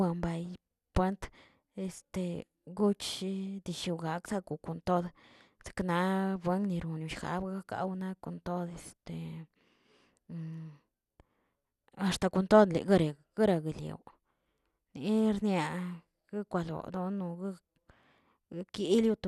buen bay pant este gotshi dishi kokgza gokan tod sekna buennirona shjabue kaubuen kon tod' este axta kon todo leguerek legueliaw, nerniaꞌ guekwalodon nog kilio